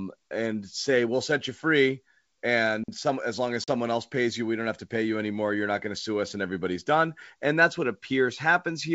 and say, "We'll set you free." And some, as long as someone else pays you, we don't have to pay you anymore. You're not going to sue us, and everybody's done. And that's what appears happens